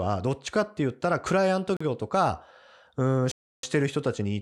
はどっちかって言ったらクライアント業とか、うん、してる人たちに言い